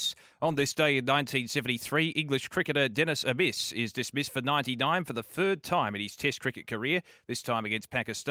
On this day in 1973, English cricketer Dennis Amiss is dismissed for 99 for the third time in his Test cricket career, this time against Pakistan.